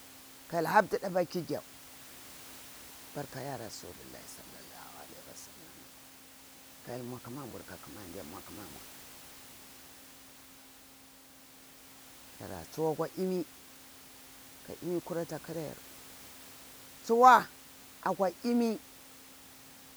ka hyel hapti ɗa apah kigiw. Barka yara sulahi (s. A. W). Ka hyel nmwa ƙuma nburu ka. kumande nmwa kamaburu. Yara tsuhuwa akwa emi ka eni kura ata ƙura yaru, tsuhura akwa emi,